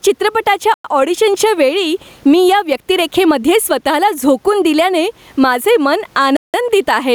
चित्रपटाच्या ऑडिशनच्या वेळी मी या व्यक्तिरेखेमध्ये स्वतःला झोकून दिल्याने माझे मन आनंदित आहे.